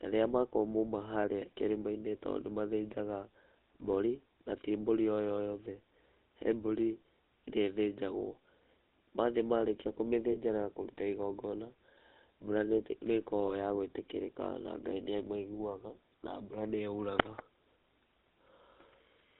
na rĩrĩa makoragwo maũma harĩa kĩrĩma-inĩ, tondũ nĩ mathĩnja mbũri, na ti mbũri o yothe, he mbũri ĩrĩa ĩthĩnjagwo, mathiĩ marĩkĩa kũmĩthĩnja na kũmĩrũta igongona, mbũra nĩĩkoragwo ĩ ya gwĩtĩkĩrĩka, na Ngai nĩamaiguaga, na mbũra nĩyaũraga.